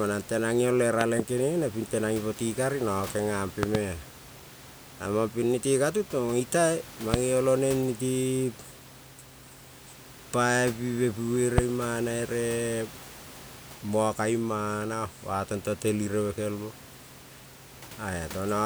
nang tenang iong le raleng ping tenang ipo ti kari in-nanga kengampe, me-a lamang ping nete ka tutong itai mange obne ne nete pai pime pi vere i mana ere moa ka-imana va tenta tel ireve kel-mo, oia nanga